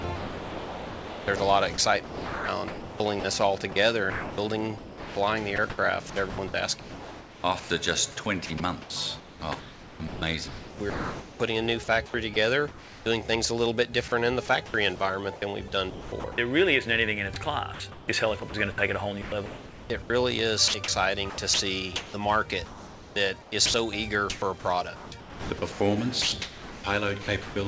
air. There's a lot of excitement around pulling this all together and building and flying the aircraft that everyone's asking for. After just 20 months, oh, amazing. We're putting a new factory together, doing things a little bit different in the factory environment than we've done before. There really isn't anything in its class. This helicopter is going to take it a whole new level. It really is exciting to see the market that is so eager for a product. With the performance, payload capability,